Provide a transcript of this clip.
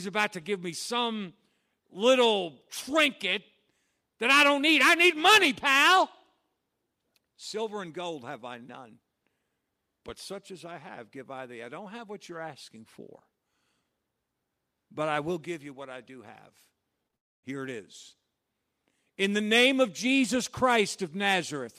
about to give me some little trinket that I don't need. I need money, pal. Silver and gold have I none, but such as I have give I thee. I don't have what you're asking for, but I will give you what I do have. Here it is. In the name of Jesus Christ of Nazareth,